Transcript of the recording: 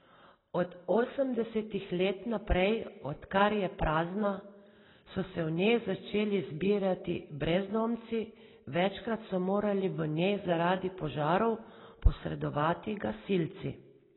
Od osemdesetih let naprej, odkar je prazna, so se v njej začeli zbirati brezdomci, večkrat so morali v njej zaradi požarov posredovati gasilci.